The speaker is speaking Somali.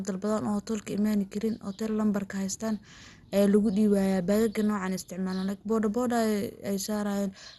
dalbadan oo hotelka imani karin hotel nambarka heystan aya lagudibaya bagaga noocan ee isticmalan like boda boda ee sarayan